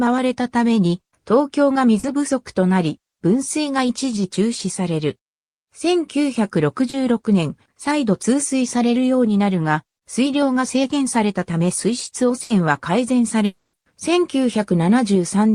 舞われたために、東京が水不足となり、分水が一時中止される。1966年、再度通水されるようになるが、水量が制限されたため水質汚染は改善され1973